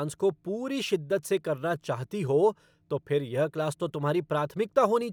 को पूरी शिद्दत से करना चाहती हो तो फिर यह क्लास तो तुम्हारी प्राथमिकता होनी